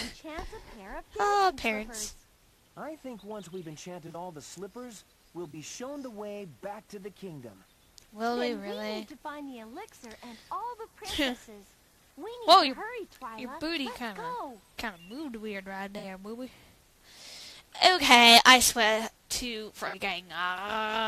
oh, parents. I think once we've enchanted all the slippers, we'll be shown the way back to the kingdom. Will we really? We need to find the elixir and all the princesses. Whoa, your, hurry, your booty kind of kind of moved weird right there, booby. Okay, I swear to freaking. Uh,